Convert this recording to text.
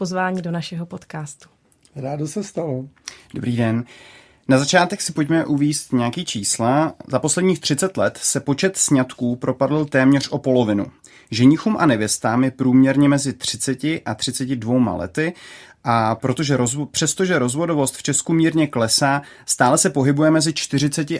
pozvání do našeho podcastu. Rádo se stalo. Dobrý den. Na začátek si pojďme uvíst nějaký čísla. Za posledních 30 let se počet sňatků propadl téměř o polovinu. Ženichům a nevěstám je průměrně mezi 30 a 32 lety a protože rozvo- přestože rozvodovost v Česku mírně klesá, stále se pohybuje mezi 40